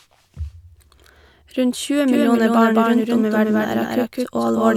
Rundt 20 millioner barn rundt om i verden er akutt og alvorlig